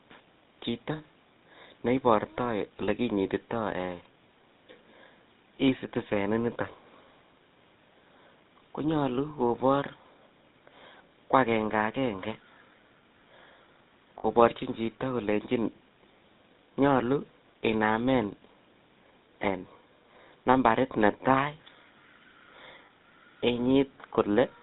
chito neiborto ilekinyitito ee Ecitizen initon, konyolu kobor ko agenge agenge koborchin chito kolenjin nyolu inamen en nambarit netai inyit kole